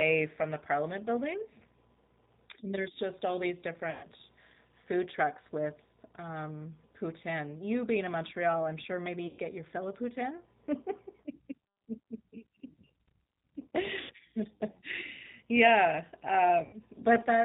away from the Parliament buildings. And there's just all these different food trucks with um, poutine. You being in Montreal, I'm sure maybe you get your fill of poutine. Yeah, um, but that